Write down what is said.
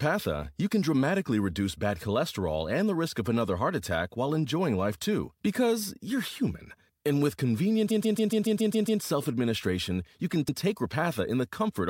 Repatha, you can dramatically reduce bad cholesterol and the risk of another heart attack while enjoying life too, because you're human. And with convenient self administration, you can take Repatha in the comfort